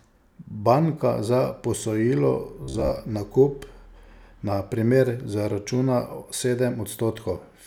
Banka za posojilo za nakup na primer zaračuna sedem odstotkov,